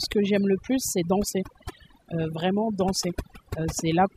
ce que j'aime le plus, c'est danser. Euh, vraiment danser. Euh, c'est là